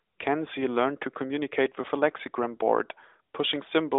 Kanzi learned to communicate with a Lexigram board, pushing symbols